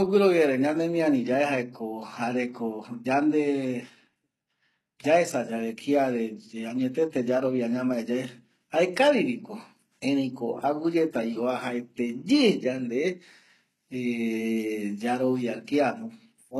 Mboroguɨroviare ñanemiari yae jaeko jareko yande yaesa yave añetete yarovia ñamae yae jaekaviviko erei aguɨyetako oajaeteye yande yarovia kiano,